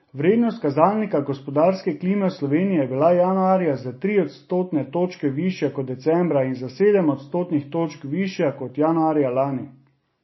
Vrednost kazalnika gospodarske klime v Sloveniji je bila januarja za tri odstotne točke višja kot decembra in za sedem odstotnih točk višja kot januarja lani.